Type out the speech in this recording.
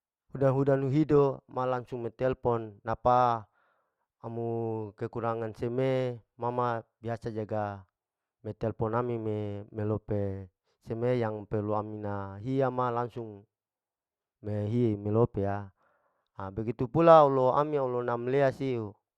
Huda-huda nuhido ma langsung metelpon napa, amu kekurangan seme ma ma biasa jaga metelpon ami milope seme yang perlu amina hiya ma langsung mehi melope ha, ha begitu pula aulo ami aulo namlea siu,